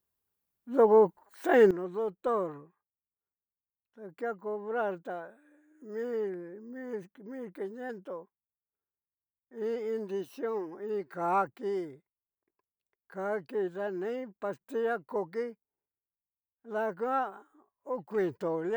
doko xaiin no doctor, gta kea conbrata mil, mil quinientos i iin inyecion iin ká ki ka ki ta nei pastilla koki danguan okuin tó